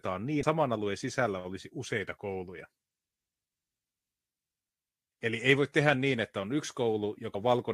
niin, saman alueen sisällä olisi useita kouluja. Eli ei voi tehdä niin, että on yksi koulu, joka on valkoinen